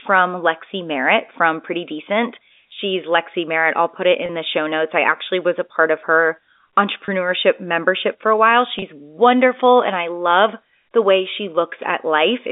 from Lexi Merritt from Pretty Decent. She's Lexi Merritt. I'll put it in the show notes. I actually was a part of her entrepreneurship membership for a while. She's wonderful and I love the way she looks at life.